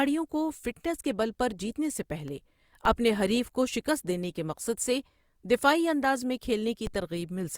کھلاڑیوں کو فٹنیس کے بل پر جیتنے سے پہلے اپنے حریف کو شکست دینے کے مقصد سے دفاعی انداز میں کھیلنے کی ترغیب مل